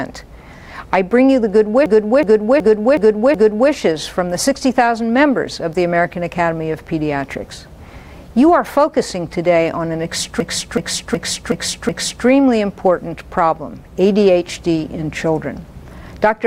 I bring you the good wishes from the 60,000 members of the American Academy of Pediatrics. You are focusing today on an extremely important problem, ADHD in children. Dr.